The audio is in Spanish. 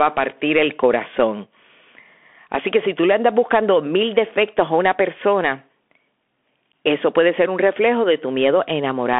va a partir el corazón. Así que si tú le andas buscando mil defectos a una persona, eso puede ser un reflejo de tu miedo a enamorarte.